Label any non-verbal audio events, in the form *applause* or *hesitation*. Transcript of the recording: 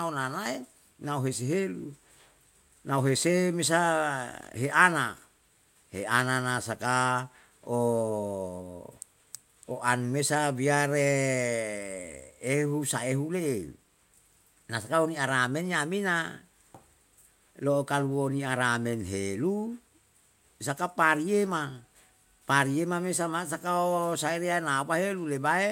na unanae nauo hesihelu, nau hese me sa he ana, he ana na saka, *hesitation* o an mesa biare *hesitation* ehu saehu le'e. Na sakao ni aramen ya'amina, lo'o kaluo niya ra'amen helu, saka pariema, pariema me sama sakao saeriya na apahelu lebae